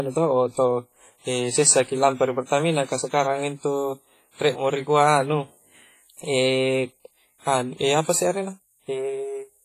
anu to oto sessaki ampa ri pertamina ka sekarang intu riek mo ri kua anu anu apa isse arenna